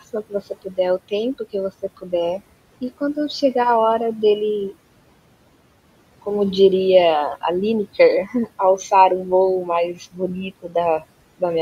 que você puder, o tempo que você puder, e quando chegar a hora dele Como diria a Lineker, alçar o voo mais bonito da da minha